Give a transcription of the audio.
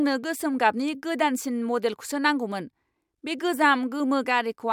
आंनो गोसोम गाबनि गोदानसिन मडेलखौसो नांगौमोन। बे गोजाम गोमो गारिखौ